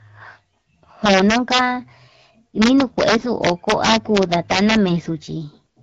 jonoka ninu kuexuu oko akoda tana mexuu chí